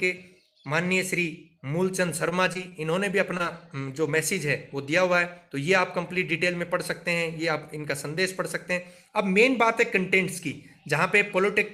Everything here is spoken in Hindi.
के माननीय श्री मूलचंद शर्मा जी इन्होंने भी अपना जो मैसेज है वो दिया हुआ है तो ये आप कंप्लीट डिटेल में पढ़ सकते हैं ये आप इनका संदेश पढ़ सकते हैं अब मेन बात है कंटेंट्स की जहाँ पे